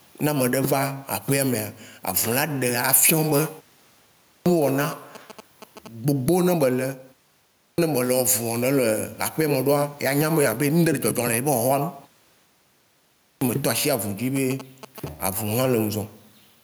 Ne ame ɖe va aƒea me avũ la ɖe afiɔ be nu wɔna gbogbo ne be le ne me le vuɔ̃ ɖe le aƒea me ɖoa la nya be ã nuɖe le dzɔdzɔ le ebe xɔxɔanu, me tɔ aʃí avũ dzi be avuwã le ŋdzɔ̃.